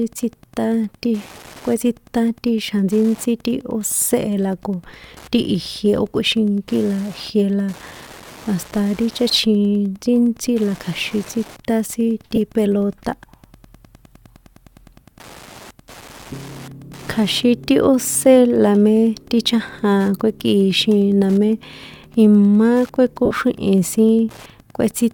tsíṭá ti ixja, kꞌuétsíṭá ti xjantsíntsí ti ósé la ko ti ijie ó kꞌuíxinkí la jie la, hasta ri cháchjin ntsíntsí la kja̱xin tsíṭán sin ti pelota a. Kja̱xin ti ósé la mé ti chájan kuékꞌixin na mé, jimá kuékꞌóxríhi̱n sinkꞌuétsíṭán